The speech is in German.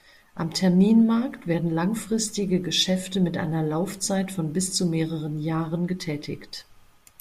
Am Terminmarkt werden langfristige Geschäfte mit einer Laufzeit von bis zu mehreren Jahren getätigt.